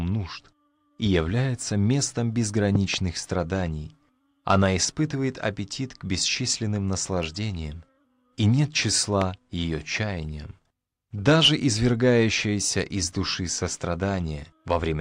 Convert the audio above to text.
нужд и является местом безграничных страданий. Она испытывает аппетит к бесчисленным наслаждениям, и нет числа ее чаяниям. Даже извергающееся из души сострадание во время